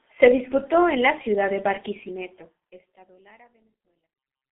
Se disputó en la ciudad de Barquisimeto, Estado Lara, Venezuela.